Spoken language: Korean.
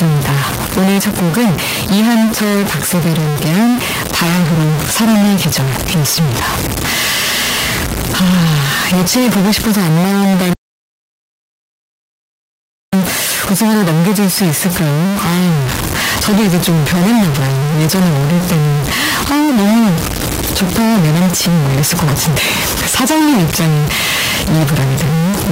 김수지입니다. 오늘 첫 곡은 이한철, 박세별이 함께한 바야흐로 사랑의 계절이었습니다. 아, 여친이 보고 싶어서 안 나온다는 웃음으로 넘겨줄 수 있을까요? 아, 저도 이제 좀 변했나 봐요. 예전에 어릴 때는, 아, 너무 좋다, 내 남친, 막 이랬을 것 같은데. 사장님 입장에 이입을 하게 되네요.